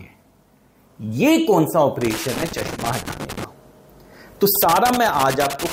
के ये कौन सा ऑपरेशन है चश्मा हटाने का तो सारा मैं आज आपको